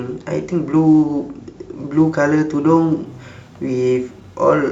I think blue blue colour tudung with all